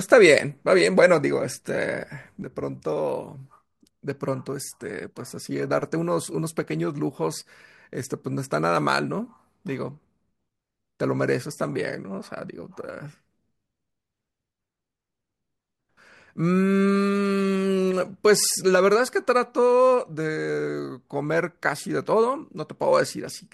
está bien, va bien. Bueno, digo, este, de pronto, de pronto, este, pues así, eh, darte unos, unos pequeños lujos, este, pues no está nada mal, ¿no? Digo, te lo mereces también, ¿no? O sea, digo, te- Mm, pues la verdad es que trato de comer casi de todo. No te puedo decir así